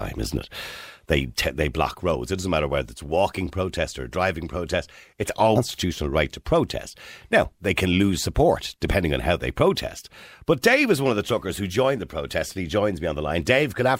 time, isn't it? They, te- they block roads. It doesn't matter whether it's walking protest or driving protest. It's always constitutional right to protest. Now, they can lose support depending on how they protest. But Dave is one of the truckers who joined the protest and he joins me on the line. Dave, good